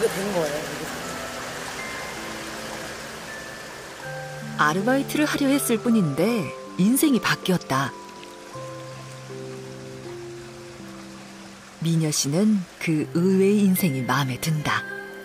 된 거예요. 아르바이트를 하려 했을 뿐인데 인생이 바뀌었다. 미녀 씨는 그 의외의 인생이 마음에 든다.